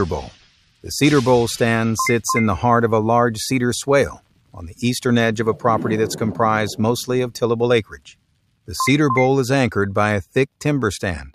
Bowl. The Cedar Bowl stand sits in the heart of a large cedar swale on the eastern edge of a property that's comprised mostly of tillable acreage. The Cedar Bowl is anchored by a thick timber stand